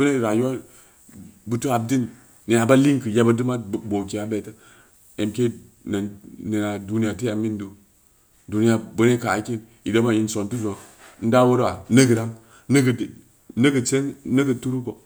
booneu rayuwa buteu habdin nema ba lin keu yebud teu ma dug gboo keya bet emke nen nena duniya ten em min deu duniya boone. Koh kin ida ban in son teu zong ida wora negeura negid eeu negid sen negid turu kou